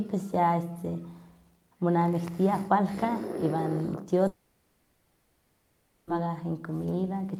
pues ya este monamiktia kualkan iwan tiotlak kinmaka incomida,